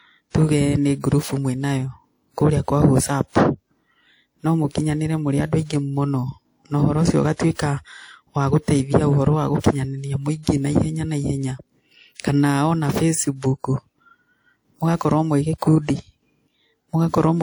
tuge nĩ ngurubu mwĩnayo, kũrĩa kwa WhatsApp, nomũkinyanĩre mũrĩ andũ aingĩ mũno no ũhoro ũcio ũgatuĩka wa gũteithia gũkinyanĩria mũingĩ naihenya naihenya, kana ona facebook, mũgakorwo mwĩ gĩkundi, mũgakorwo